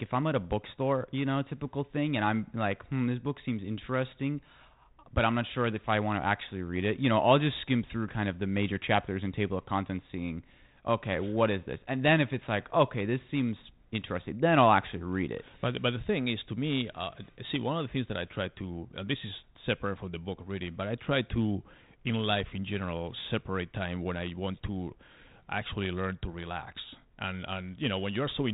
if I'm at a bookstore, you know, typical thing, and I'm like, hmm, this book seems interesting, but I'm not sure if I want to actually read it. You know, I'll just skim through kind of the major chapters and table of contents, seeing, okay, what is this? And then if it's like, okay, this seems interesting, then I'll actually read it. But but the thing is, to me, uh, see, one of the things that I try to uh, this is separate from the book reading, but I try to in life in general separate time when I want to actually learn to relax and and you know when you're so